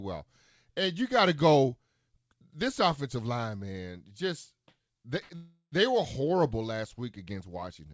well. And you gotta go this offensive line, man, just they, they were horrible last week against Washington.